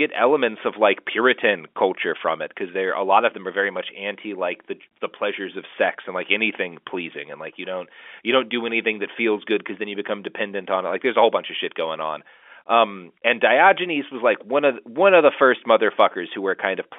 get elements of like Puritan culture from it because there a lot of them are very much anti like the the pleasures of sex and like anything pleasing and like you don't you don't do anything that feels good because then you become dependent on it. Like there's a whole bunch of shit going on. Um, and Diogenes was like one of one of the first motherfuckers who were kind of